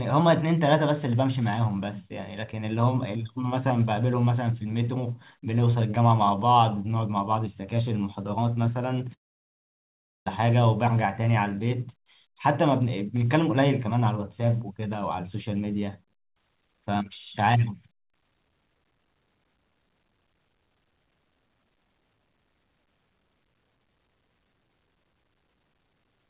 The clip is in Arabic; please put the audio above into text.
هما اتنين تلاتة بس اللي بمشي معاهم بس يعني لكن اللي هم اللي هم مثلا بقابلهم مثلا في المترو بنوصل الجامعة مع بعض بنقعد مع بعض السكاشن المحاضرات مثلا حاجة وبرجع تاني على البيت حتى ما بن... بنتكلم قليل كمان على الواتساب وكده وعلى السوشيال ميديا فمش عارف